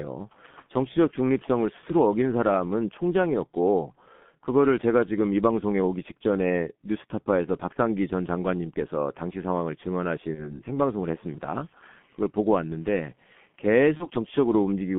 정치적 중립성을 스스로 어긴 사람은 총장이었고 그거를 제가 지금 이 방송에 오기 직전에 뉴스타파에서 박상기 전 장관님께서 당시 상황을 증언하시는 생방송을 했습니다. 그걸 보고 왔는데 계속 정치적으로 움직이고